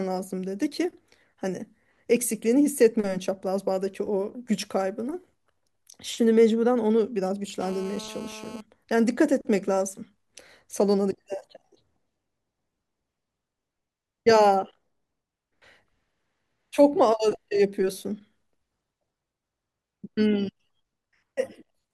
lazım dedi ki hani eksikliğini hissetme ön çapraz bağdaki o güç kaybını. Şimdi mecburen onu biraz güçlendirmeye çalışıyorum. Yani dikkat etmek lazım salona. Ya Çok mu ağır şey yapıyorsun? Hmm.